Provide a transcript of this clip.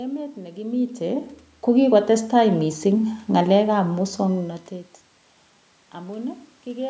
emet nekimite ko kikotestai mising' ng'alekab muswong'notet amun kikere